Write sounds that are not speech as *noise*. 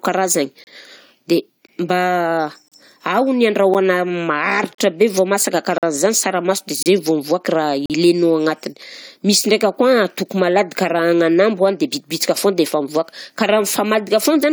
karazagny, dia mba *hesitation* ao ny andrahoana maharitra e vao masaka karaha zany saramaso izay vao mivoaka raha ilainao ao agnatiny, misy ndraika koa atoko malady karaha agnanambo an dia bitibitika foagna dia efa mivoaka ka raha mifamadika foagna zany